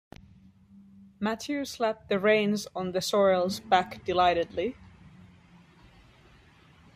Matthew slapped the reins on the sorrel’s back delightedly.